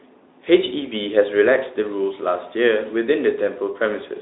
H E B has relaxed the rules last year within the temple premises